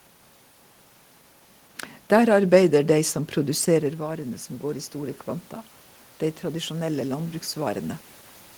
Der arbeider dei som produserer varene som går i store kvanta, dei tradisjonelle landbruksvarene.